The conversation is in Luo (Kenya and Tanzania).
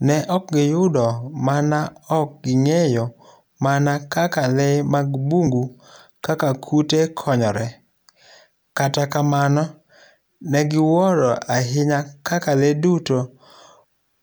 ne ok giyudo mana ok ging'eyo mana kaka lee mag bungu kaka kute konyre, kata kamano ne giwuoro ahinya kaka lee duto